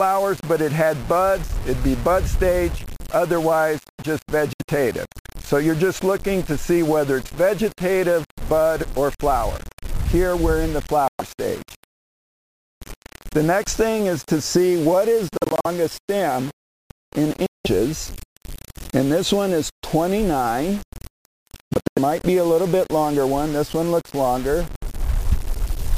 flowers but it had buds, it'd be bud stage, otherwise just vegetative. So you're just looking to see whether it's vegetative, bud, or flower. Here we're in the flower stage. The next thing is to see what is the longest stem in inches. And this one is 29, but there might be a little bit longer one. This one looks longer.